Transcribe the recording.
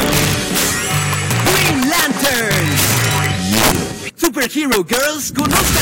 ¡Green Lantern! Superhero Girls, conozcan